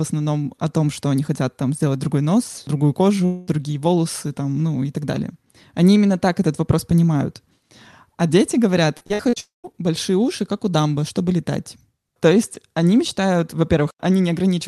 основном о том, что они хотят там сделать другой нос, другую кожу, другие волосы, там, ну и так далее. Они именно так этот вопрос понимают. А дети говорят, я хочу большие уши, как у Дамбы, чтобы летать. То есть они мечтают, во-первых, они не ограничивают